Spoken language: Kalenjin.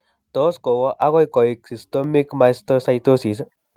Tos kowo agoi koik systemic mastocytosis